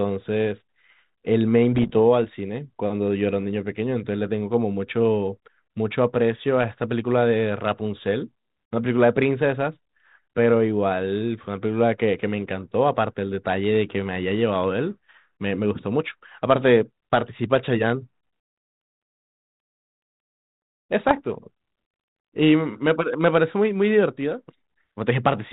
Entonces... él me invitó al cine cuando yo era un niño pequeño, entonces le tengo como mucho, mucho aprecio a esta película de Rapunzel, una película de princesas, pero igual fue una película que, que me encantó, aparte el detalle de que me haya llevado él, me, me gustó mucho. Aparte, participa Chayanne, exacto, y me, pare- me parece muy, muy divertida. Como te dije, participa